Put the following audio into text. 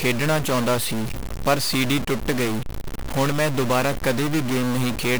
ਖੇਡਣਾ ਚਾਹੁੰਦਾ ਸੀ ਪਰ ਸੀਡੀ ਟੁੱਟ ਗਈ। ਹੁਣ ਮੈਂ ਦੁਬਾਰਾ ਕਦੇ ਵੀ ਗੇਮ ਨਹੀਂ ਖੇਡ